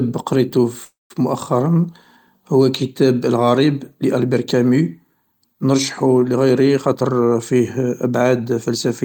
قريت مأخرا هو كتاب "الغريب" لالبير كامو، نرشحو لغيري خاطر فيه ابعاد فلسفية